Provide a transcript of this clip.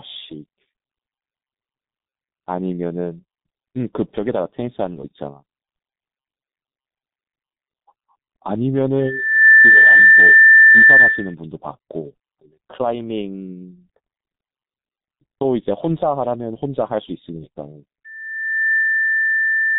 스쿼시 아니면은 음, 그 벽에다가 테니스 하는 거 있잖아. 아니면은 그냥 뭐 등산하시는 분도 봤고, 아니면 클라이밍 또 이제 혼자 하라면 혼자 할 수 있으니까.